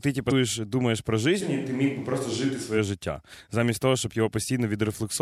ти типу, медитуєш, думаєш про життя, ти міг би просто жити своє життя, замість того, щоб його постійно відрефлексовувати